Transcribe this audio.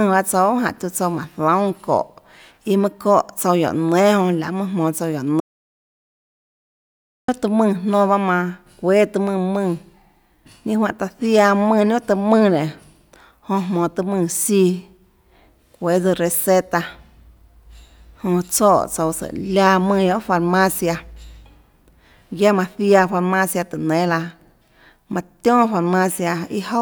manã søã jouå niunà taã mùnã bahâ tsouã guiohà jánhå tiuã tsouã mánhå zoúnâ çóhå iã mønâ çóhã tsouã guióå nénâ jonã lahê mønâ jmonå tsouã guióå nénâ jonã niunà tøã mùnã nonã manã çuéâ tøã mùnã mùnã ninâ juáhã taã ziaã mùnã niunà taã mùnã nénå jonã jmonå tøã mùnã siã çuéâ tsøã receta jonã tsoè tsouã sùhå láã mùnã guiohà farmacia guiaâ manã ziaã farmacia tùhå nénâ laã manã tionà farmacia iâ jouà